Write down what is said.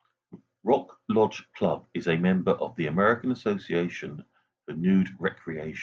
Rock Lodge Club is a member of the American Association for Nude Recreation.